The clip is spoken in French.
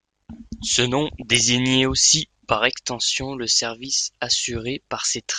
Ce nom désignait aussi, par extension, le service assuré par ces trains.